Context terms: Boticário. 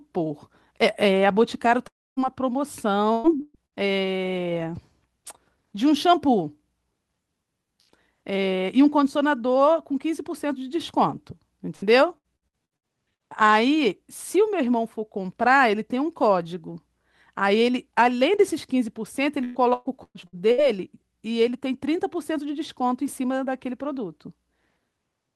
supor, é, é, a Boticário tá uma promoção é, de um shampoo é, e um condicionador com 15% de desconto, entendeu? Aí, se o meu irmão for comprar, ele tem um código. Aí ele, além desses 15%, ele coloca o código dele e ele tem 30% de desconto em cima daquele produto.